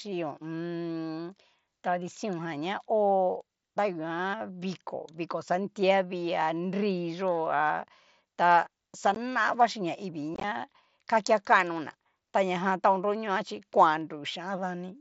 ho o on. tradicion jan ña tanguan viko, viko santievi a nru yo'o, ta xana vechí naivii ná akea kanona, ta na jan ta ho nruñoa chí, kuan nru xhian nadi